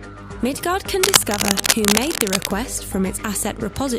Midgard can discover who made the request from its asset repository